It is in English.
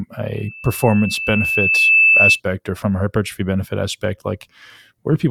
a performance benefit aspect or from a hypertrophy benefit aspect. Like, where are people